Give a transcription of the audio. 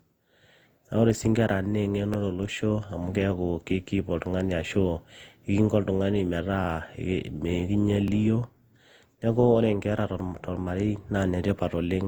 naa ore sii inkera naa eng'eno tolosho amu keeku ki keep oltung'ani ashu ekinko oltung'ani metaa mikinya eliyio neeku ore inkera tormarei naa inetipat oleng